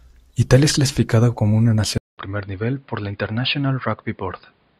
Italia es clasificada como una nación de primer nivel por la International Rugby Board.